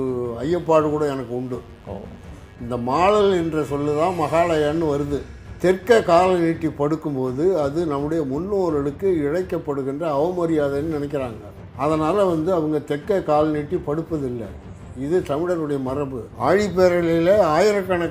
ஐயப்பாடு கூட எனக்கு உண்டு இந்த மாடல் என்ற சொல்லுதான் மகாலயான்னு வருது தெற்க கால நீட்டி படுக்கும்போது அது நம்முடைய முன்னோர்களுக்கு இழைக்கப்படுகின்ற அவமரியாதைன்னு நினைக்கிறாங்க அதனால் வந்து அவங்க தெற்க கால் நீட்டி படுப்பதில்லை இது தமிழருடைய மரபு ஆழிப்பேரலையில் ஆயிரக்கணக்கான